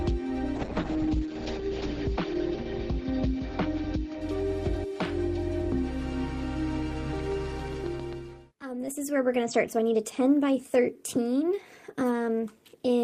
Um, this is where we're going to start. So I need a 10 by 13 um,